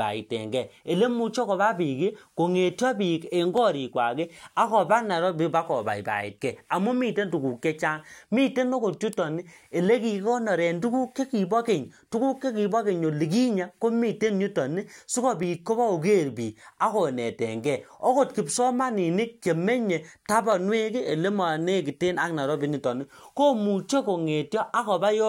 pakipaipaitenge ele muche kopa biik kongetio biik en korik kwaki akoba nairobi kwa kobaibaitkee amun miten tuguk chechang' miten agot yutoni elekikonoren tuguk chekibo keny tuguk chekibo keny olikinye komiten yuto yuu sikopit ipokoker biik ak konetenge agot kipsomaninik chemenye tobwonwek ii ele monekiten ak nairobi initok komuche kong'etio akopa